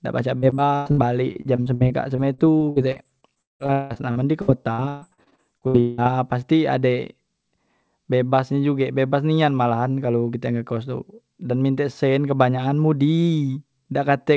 dak pacak bebas balek jam seme kak seme tu kite dak ladas nah man di kota kuliah pasti ade bebas nye juge bebas nian malahan kalu kite ngekos tu dem minte sen kebanyakan mudi, dak katek